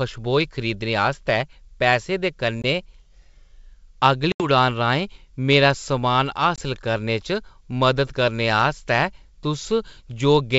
खशबोईं खरीदने आस्तै पैसें दे कन्नै अगली उड़ान राहें मेरा समान हासल करने च मदद करने आस्तै तुस जो